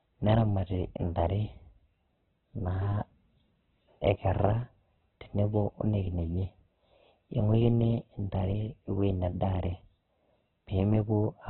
neramati intare naa ekerra tenebo onekineji ing'uikini intare ewueji nedaare pemepuo